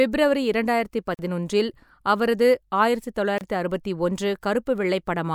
February இரண்டாயிரத்தி பதினொன்றில், அவரது ஆயிரத்து தொள்ளாயிரத்து அறுபத்தி ஒன்று கருப்பு-வெள்ளை படமான